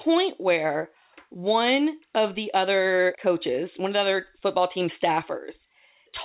point where one of the other coaches, one of the other football team staffers,